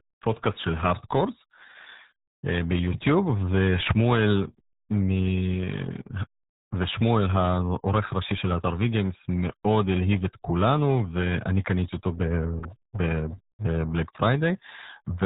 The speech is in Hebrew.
של הארד אה, קורס ביוטיוב, ושמואל מ... ושמואל העורך הראשי של אתר וי גיימס מאוד הלהיב את כולנו ואני קניתי אותו בבלק פריידיי